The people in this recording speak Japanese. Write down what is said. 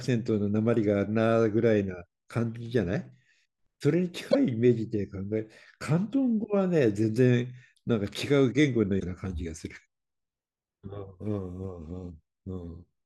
セントの訛りがあるなぐらいな感じじゃないそれに近いイメージで考え、広東語はね、全然なんか違う言語のような感じがする。うんうんうんうんうん